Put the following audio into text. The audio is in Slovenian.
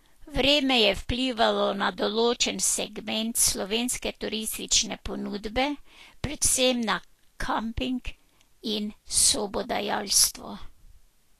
Vreme je vplivalo na določen segment slovenske turistične ponudbe, predvsem na kamping in sobodajalstvo.